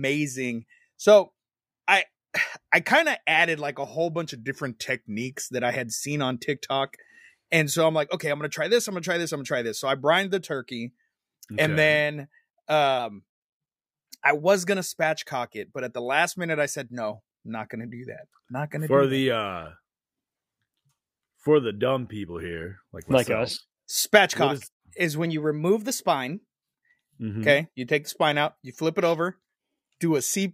amazing. So, I I kind of added like a whole bunch of different techniques that I had seen on TikTok. And so I'm like, okay, I'm gonna try this, I'm gonna try this, I'm gonna try this. So I brined the turkey okay. and then um I was gonna spatchcock it, but at the last minute I said no, I'm not gonna do that. I'm not gonna for the that. uh for the dumb people here, like like us. Spatchcock is-, is-, when you remove the spine. Mm-hmm. Okay, you take the spine out, you flip it over, do a